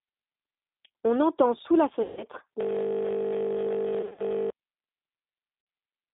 On entend sous la fenêtre la